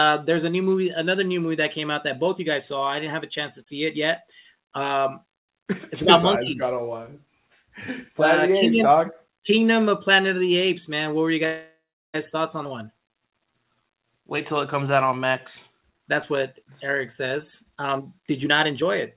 there's a new movie, another new movie that came out that both you guys saw. I didn't have a chance to see it yet. Um, it's about monkeys. Got a one. Planet uh, of the Kingdom, dog. Kingdom of Planet of the Apes, man. What were you guys' thoughts on one? Wait till it comes out on Max. That's what Eric says. Um, did you not enjoy it?